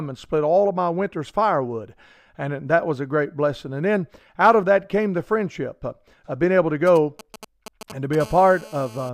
and split all of my winter's firewood and that was a great blessing. And then out of that came the friendship. I've uh, been able to go and to be a part of uh,